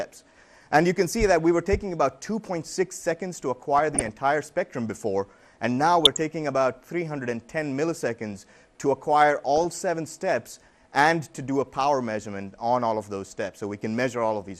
And you can see that we were taking about 2.6 seconds to acquire the entire spectrum before, and now we're taking about 310 milliseconds to acquire all seven steps and to do a power measurement on all of those steps so we can measure all of these